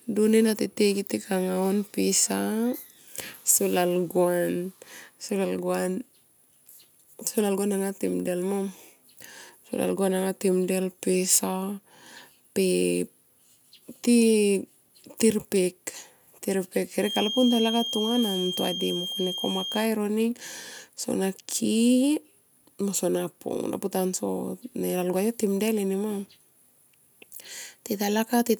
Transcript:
Dun ena tete i kitik anga on pisa. So lalguan anga timdel ma, so lalguan anga timdel pisa. Tirpek tirpek herek alpun talakap tonga na ti mungtua di mungkone koma kae e roning sona ki i moso na pu na putanso ne lalgua yo timdel enima. Tita lakap tita